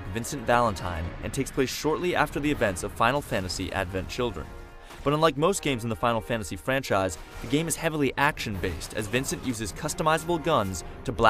Vincent Valentine and takes place shortly after the events of Final Fantasy Advent Children. But unlike most games in the Final Fantasy franchise, the game is heavily action-based as Vincent uses customizable guns to blast